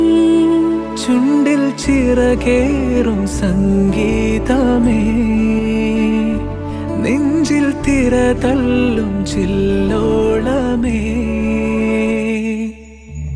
ചുണ്ടിൽ ചിറകേറും സംഗീതമേ നെഞ്ചിൽ തിര തള്ളും ചില